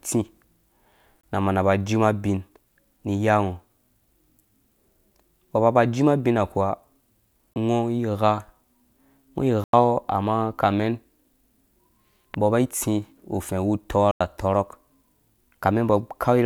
itsĩ na amana ajima abin ni iyango umbɔ aba ajima abina kuwa, ungo ighaɔ kami umbɔ aba itsĩ ufɛ́ uwu utɔɔrha utɔrhɔk u kami umbɔ akau